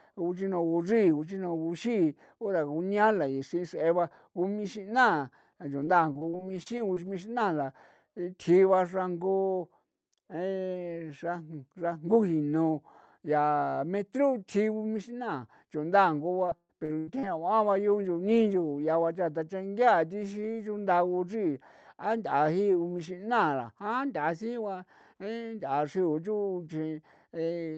Uxinu guchrii uxinu guxii ora guñiala ixin s'eeba g ixin naa yundajo unixin ixmala dikji ba xrangu xran gujinu yaa metru chig ixina chunda nguba pero ithjeo yu yu nii yu yagua tachan ngia ti xi chunda guchri a nthja jii g ixina ndala a nthaa sigua mee nthaa xio yu chri de